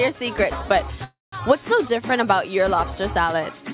your secrets, but what's so different about your lobster salad?